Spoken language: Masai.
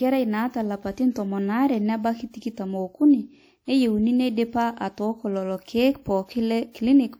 enkerai naata ilapaitin tomon aare nebaiki tikitam ookuni neyieuni neidipa atooko lelo keek pooki le clinic